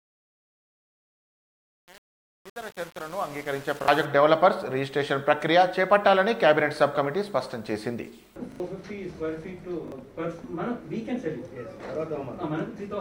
శాఖకు రావాల్సిన బకాయిలు రెన్యువల్ షేర్ ఇతర షరతులను అంగీకరించే ప్రాజెక్ట్ డెవలపర్స్ రిజిస్ట్రేషన్ ప్రక్రియ చేపట్టాలని కేబినెట్ సబ్ కమిటీ స్పష్టం చేసింది